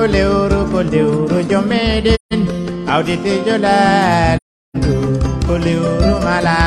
tuleuru koleuru jomedin Audite jola ndu Koleuru